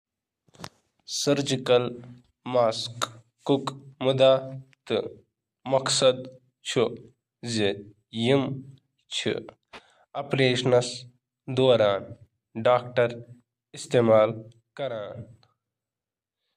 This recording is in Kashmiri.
سرجیکل ماسکُک مقصد چُھ بڑین ذرات کین قطرن ، چھٹکہٕ ،